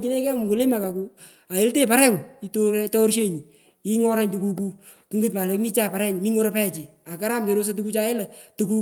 yorchino kegh mukulima koku ilutenyi parenyu aitorshehi, ingoranyi tukuku kunguti paat lo mi chichay parenyi mi ngoro payhechi akaram kerosoi tukayelo tukuku